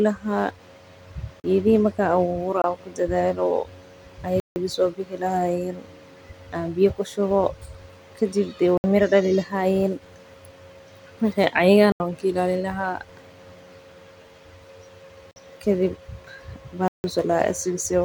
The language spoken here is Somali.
lahaa waay soo bixi lahayeen mira dali lahaayen.